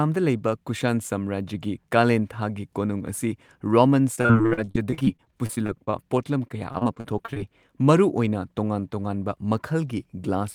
ꯂꯩꯕ ꯀꯨꯁꯥꯟ ꯁꯥꯝꯔꯥꯖ꯭ꯌꯒꯤ ꯀꯥꯂꯦꯟ ꯊꯥꯒꯤ ꯀꯣꯅꯨꯡ ꯑꯁꯤ ꯔꯣꯃꯟ ꯁꯥꯝꯔꯥꯖ꯭ꯌꯗꯒꯤ ꯄꯨꯁꯤꯜꯂꯛꯄ ꯄꯣꯠꯂꯝ ꯀꯌꯥ ꯑꯃ ꯄꯨꯊꯣꯛꯈ꯭ꯔꯦ ꯃꯔꯨꯑꯣꯏꯅ ꯇꯣꯉꯥꯟ ꯇꯣꯉꯥꯟꯕ ꯃꯈꯜꯒꯤ